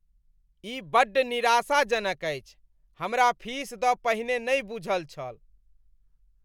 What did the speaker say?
ई बड्ड निराशाजनक अछि, हमरा फीस दऽ पहिने नहि बूझल छल।